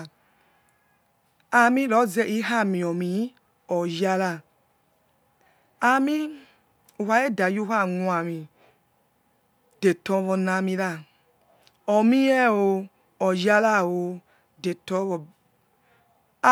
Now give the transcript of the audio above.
amie roze iriami omi or jana amiukha khede your wrhaubami beto wonami ra omie oyarar o debono